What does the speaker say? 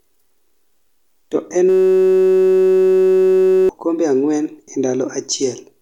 to eno en okombe ang'wen e ndalo achiel?